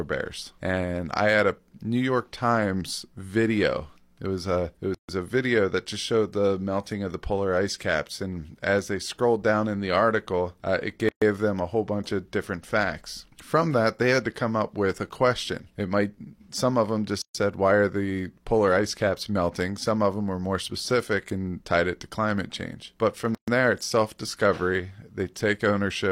Bears?" and I had a New York Times video it was a it was a video that just showed the melting of the polar ice caps, and as they scrolled down in the article, uh, it gave them a whole bunch of different facts. From that, they had to come up with a question. It might some of them just said, "Why are the polar ice caps melting?" Some of them were more specific and tied it to climate change. But from there, it's self-discovery. They take ownership